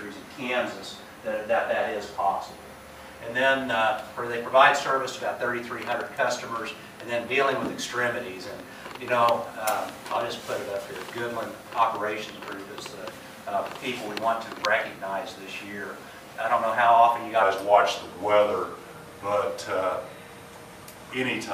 in Kansas, that that, that is possible. And then uh, where they provide service to about 3,300 customers, and then dealing with extremities. And you know, um, I'll just put it up here. Goodland Operations Group is the uh, people we want to recognize this year. I don't know how often you guys watch the weather, but uh, anytime